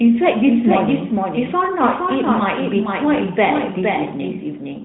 in fact this morning we found out it might be quite bad this evening